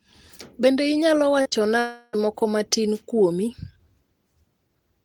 Bende inyalo wachona moko matin kuomi